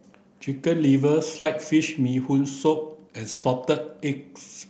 chicken liver sliced fish bee hoon soup and salted eggs